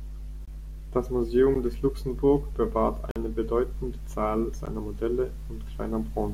Das "Museum des Luxembourg" bewahrt eine bedeutende Zahl seiner Modelle und kleiner Bronzen.